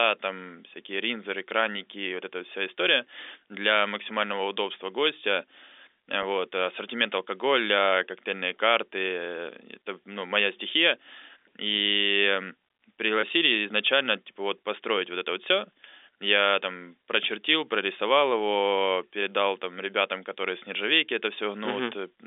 там всякие ринзеры, краники, вот эта вся история для максимального удобства гостя. Э, вот, ассортимент алкоголя, коктейльные карты, э, это ну, моя стихия. И пригласили изначально, типа, вот построить вот это вот все. Я там прочертил, прорисовал его, передал там ребятам, которые с нержавейки это все гнут, угу.